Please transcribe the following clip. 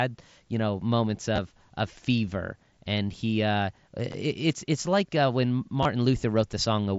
had, you know, moments of, of fever. And he, uh, it's, it's like uh, when Martin Luther wrote the song